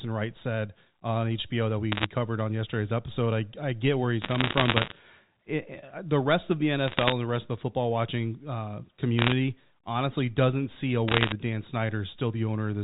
Wright said on HBO that we, we covered on yesterday's episode, I, I get where he's coming from, but it, the rest of the NFL and the rest of the football watching uh, community honestly doesn't see a way that Dan Snyder is still the owner of this